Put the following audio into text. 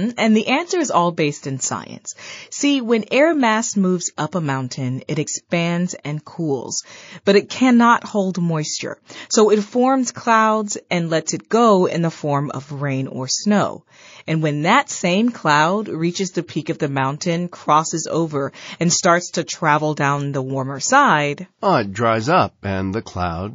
And the answer is all based in science. See, when air mass moves up a mountain, it expands and cools, but it cannot hold moisture. So it forms clouds and lets it go in the form of rain or snow. And when that same cloud reaches the peak of the mountain, crosses over, and starts to travel down the warmer side, oh, it dries up and the cloud